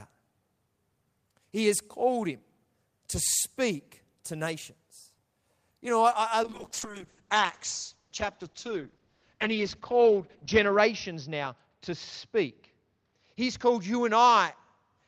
He has called him to speak to nations. You know, I, I look through Acts chapter 2, and he has called generations now to speak. He's called you and I,